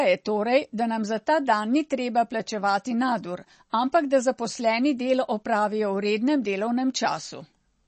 je torej, da nam za ta dan ni treba plačevati nadur, ampak da zaposleni delo opravijo v rednem delovnem času.